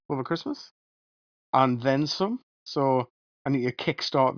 over Christmas, and then some. So I need to kickstart